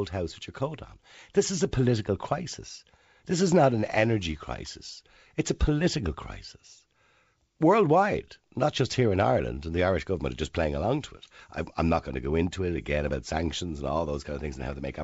house with your coat on. This is a political crisis. This is not an energy crisis, it's a political crisis. Worldwide, not just here in Ireland, and the Irish government are just playing along to it. I'm, I'm not going to go into it again about sanctions and all those kind of things and how they make